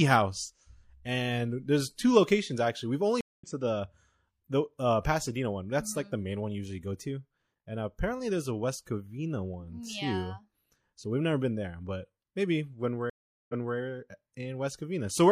House. And there's two locations actually. We've only to the the uh, Pasadena one. That's mm-hmm. like the main one you usually go to. And apparently there's a West Covina one too. Yeah. So we've never been there, but maybe when we're in West Covina. So we're